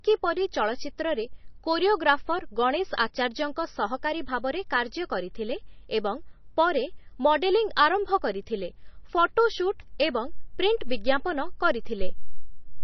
ପରି ଚଳଚ୍ଚିତ୍ରରେ କୋରିଓଗ୍ରାଫର ଗଣେଶ ଆଚାର୍ଯ୍ୟଙ୍କ ସହକାରୀ ଭାବରେ କାର୍ଯ୍ୟ କରିଥିଲେ ଏବଂ ପରେ ମଡେଲିଂ ଆରମ୍ଭ କରିଥିଲେ, ଫଟୋ ସୁଟ୍ ଏବଂ ପ୍ରିଣ୍ଟ ବିଜ୍ଞାପନ କରିଥିଲେ ।.